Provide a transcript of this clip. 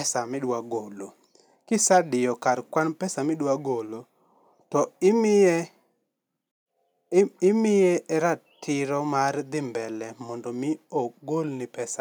pesa midwa golo. Kisediyo kar kwan pesa midwa golo, to imiye, imiye ratiro mar dhi mbele, mondo mi ogolni